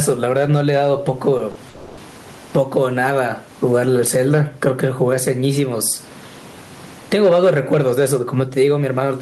La verdad no le he dado poco, poco o nada jugarle al Zelda. Creo que lo jugué hace añísimos. Tengo vagos recuerdos de eso. Como te digo, mi hermano